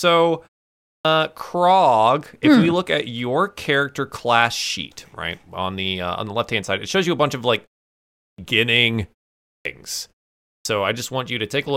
So, uh, Krog, if hmm. we look at your character class sheet, right on the uh, on the left hand side, it shows you a bunch of like beginning things. so I just want you to take a